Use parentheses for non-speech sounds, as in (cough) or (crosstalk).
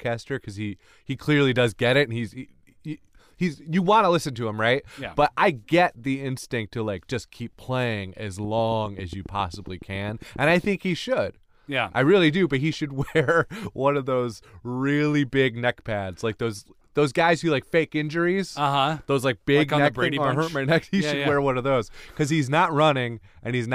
broadcaster because he he clearly does get it, and he's he, he's you want to listen to him, right? Yeah. But I get the instinct to like just keep playing as long as you possibly can, and I think he should. Yeah. I really do, but he should (laughs) wear one of those really big neck pads, like those those guys who like fake injuries. Uh huh. Those like big like neck Brady thing, hurt my neck. (laughs) He yeah, should yeah. wear one of those because he's not running and he's